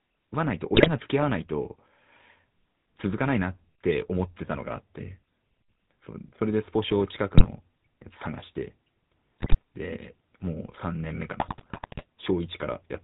わないと、親が付き合わないと、続かないなって思ってたのがあって、そ、それでスポ少近くのやつ探して、で、もう3年目かな。小1からやって